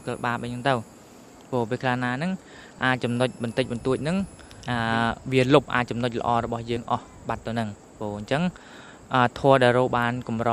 ស្គាល់បាបអីចឹងទៅព្រោះពេលខ្លះណាហ្នឹងអាចំណុចបន្តិចបន្តួចហ្នឹងអាវាលុបអាចំណុចល្អរបស់យងអស់បាត់ទៅហ្នឹងព្រោះអញ្ចឹងអាធัวដែលរោបានកម្រ